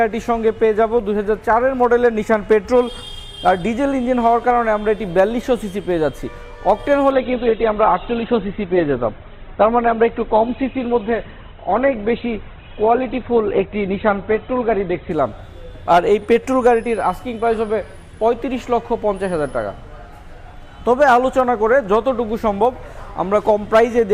গাড়িটির সঙ্গে পেয়ে যাব দু হাজার মডেলের নিশান পেট্রোল আর ডিজেল ইঞ্জিন হওয়ার কারণে আমরা এটি বিয়াল্লিশশো সিসি পেয়ে যাচ্ছি অকটেন হলে কিন্তু এটি আমরা আটচল্লিশশো সিসি পেয়ে যেতাম তার মানে আমরা একটু কম সিসির মধ্যে অনেক বেশি কোয়ালিটিফুল একটি নিশান পেট্রোল গাড়ি দেখছিলাম আর এই পেট্রোল গাড়িটির আস্কিং প্রাইস হবে পঁয়ত্রিশ লক্ষ পঞ্চাশ হাজার টাকা তবে আলোচনা করে যতটুকু সম্ভব আমরা কম প্রাইজে